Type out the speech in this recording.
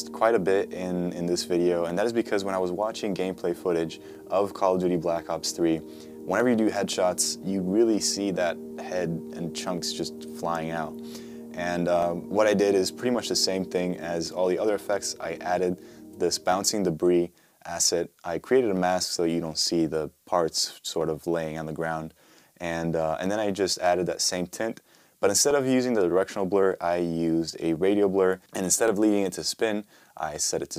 quite a bit in, in this video, and that is because when I was watching gameplay footage of Call of Duty Black Ops 3, Whenever you do headshots, you really see that head and chunks just flying out. And um, what I did is pretty much the same thing as all the other effects. I added this bouncing debris asset. I created a mask so you don't see the parts sort of laying on the ground. And, uh, and then I just added that same tint. But instead of using the directional blur, I used a radial blur. And instead of leading it to spin, I set it to